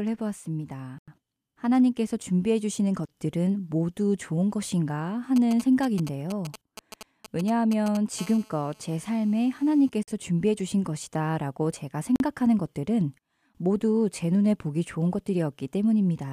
해보았습니다. 하나님께서 준비해 주시는 것들은 모두 좋은 것인가 하는 생각인데요. 왜냐하면 지금껏 제 삶에 하나님께서 준비해 주신 것이다 라고 제가 생각하는 것들은 모두 제 눈에 보기 좋은 것들이었기 때문입니다.